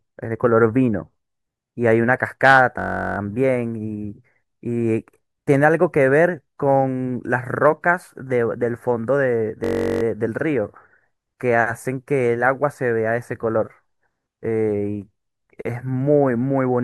es de color vino. Y hay una cascada también y, y tiene algo que ver con las rocas de- del fondo de- de- del río que hacen que el agua se vea de ese color. eh, y es muy, muy